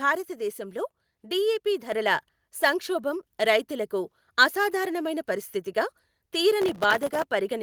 భారతదేశంలో డీఏపీ ధరల సంక్షోబం రైతులకు అసాధారణమైన పరిస్థితిగా, తీరని బాధగా